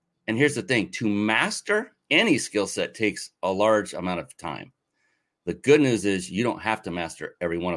And here's the thing to master any skill set takes a large amount of time. The good news is you don't have to master every one of